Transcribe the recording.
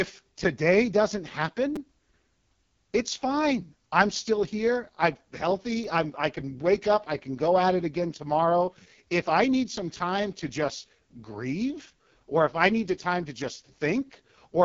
If today doesn't happen, it's fine. I'm still here. I'm healthy. I'm I can wake up. I can go at it again tomorrow. If I need some time to just grieve, or if I need the time to just think, or